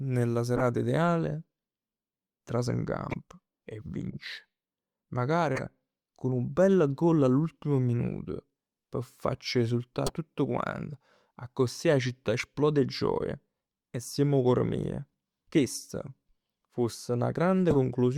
nella serata ideale tras in campo e vince. Magari cu nu bello goal all'ultimo minuto p' farci esultà a tutt quant. Accussì 'a città esplode 'e gioia assieme 'o core mij. Chest foss 'na grande conclusione